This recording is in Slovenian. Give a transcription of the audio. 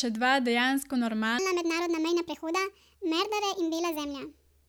še dva dejansko normalna mednarodna mejna prehoda, Merdare in Bela zemlja.